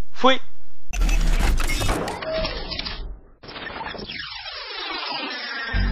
Fui!